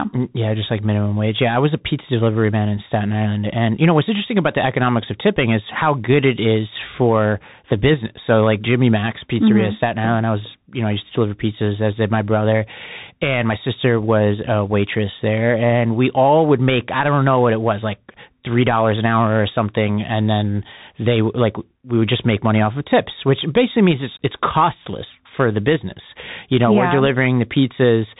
Mm, yeah, just like minimum wage. Yeah, I was a pizza delivery man in Staten Island, and you know what's interesting about the economics of tipping is how good it is for the business. So like Jimmy Max Pizzeria, mm-hmm. Staten Island, I was you know I used to deliver pizzas as did my brother, and my sister was a waitress there, and we all would make I don't know what it was like three dollars an hour or something, and then they like we would just make money off of tips, which basically means it's it's costless for the business. You know, yeah. we're delivering the pizzas,